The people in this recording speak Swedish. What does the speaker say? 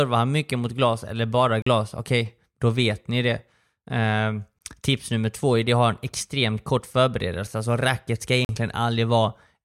han mycket mot glas eller bara glas, okej, okay, då vet ni det. Eh, tips nummer två är att ha en extremt kort förberedelse. Alltså racket ska egentligen aldrig vara